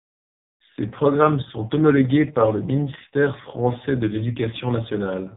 Ses programmes sont homologués par le ministère français de l'Éducation nationale.